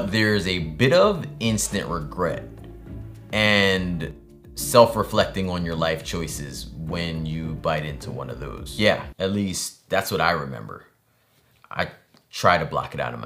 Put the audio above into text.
there's a bit of instant regret and self-reflecting on your life choices when you bite into one of those. Yeah, at least that's what I remember. I try to block it out of my